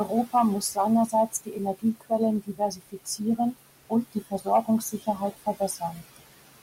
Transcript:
Europa muss seinerseits die Energiequellen diversifizieren und die Versorgungssicherheit verbessern.